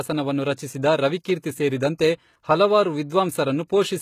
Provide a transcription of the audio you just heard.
ಶಾಸನವನ್ನು ರಚಿಸಿದ ರವಿಕೀರ್ತಿ ಸೇರಿದಂತೆ ಹಲವಾರು ವಿದ್ವಾಂಸರನ್ನು